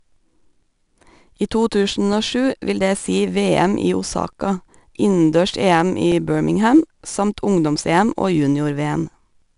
I 2007 vil det si VM i Osaka, innendørs-EM i Birmingham, samt ungdoms-EM og junior-VM.